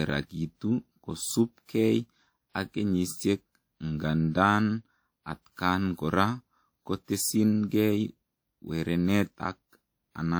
koterakituu kosuup kei ak kenyisiek ngandaa atkaan koraa kotesin gei werenet ak anan